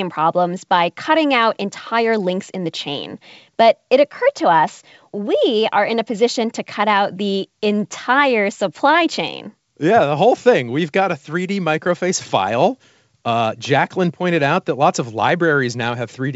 problems by cutting out entire links in the chain. But it occurred to us we are in a position to cut out the entire supply chain. Yeah, the whole thing. We've got a 3D microface file. Uh, Jacqueline pointed out that lots of libraries now have 3D